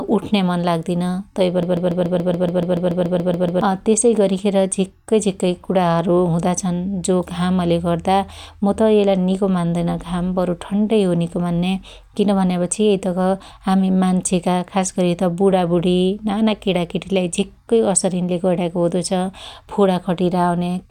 यठ्न्या मन लाग्दीन तैपन त्यसैगरीखेर झिक्कै झिक्कै कणाहरु हुदा छन् जो घामले गद्दा मुत यइलाई निको मान्दैन घाम बरु ठन्डै हो निको मान्या किन भन्यापछि यैतक हामी मान्छेका खास गरी त बुढाबुढीका रे नाना केणाकेटी लाई झिक्कै असण यिन्ले गर्याको हुदो छ । फोणा खटीरा आउन्या